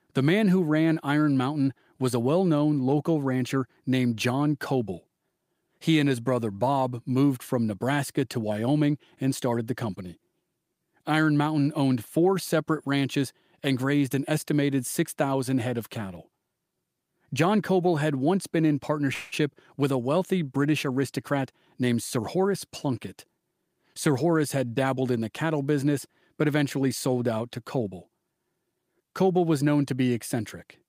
The man who ran Iron Mountain was a well known local rancher named John Coble. He and his brother Bob moved from Nebraska to Wyoming and started the company. Iron Mountain owned four separate ranches and grazed an estimated 6,000 head of cattle. John Coble had once been in partnership with a wealthy British aristocrat named Sir Horace Plunkett. Sir Horace had dabbled in the cattle business, but eventually sold out to Coble. Coble was known to be eccentric,